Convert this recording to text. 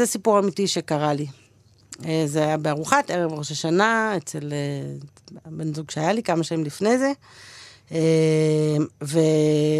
סיפור אמיתי שקרה לי. אה, זה היה בארוחת ערב ראש השנה, אצל אה, הבן זוג שהיה לי כמה שנים לפני זה. אה, ו,